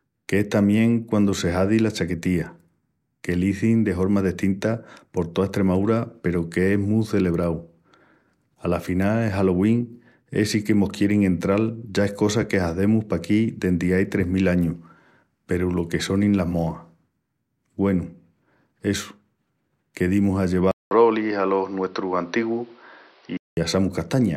qu'es tamién quandu se hazi la chaquetía, que l'izin de hormas destintas por toa Estremaúra peru qu'es mu celebrau. Afinal, el Halloween essi que mos quierin entral ya es cosa que hazemus paquí dendi ai tres mil añus peru lo que sonin las moas. Güenu, essu, que dimus a lleval frolis alos nuestrus antigus i assamus castañas.